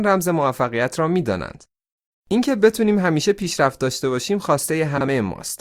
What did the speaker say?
رمز موفقیت را می دانند. اینکه بتونیم همیشه پیشرفت داشته باشیم خواسته همه ماست